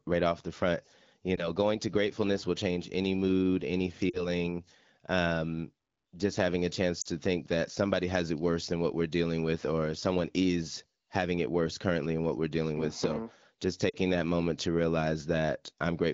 right off the front. You going to gratefulness will change any mood, any feeling. Um, just having a chance to think that somebody has it worse than what we're dealing with, or someone is having it worse currently in what we're dealing mm-hmm. with. So mm-hmm. just taking that moment to realize that I'm